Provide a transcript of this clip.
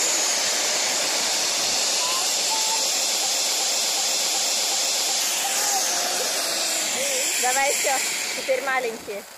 Давай еще. Теперь маленькие.